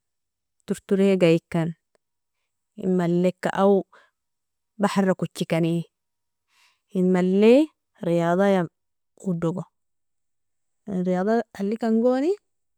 tortoregaikan inmaleka awo bahara kotchikani inmale riyadya udogo, riyadha alikangoni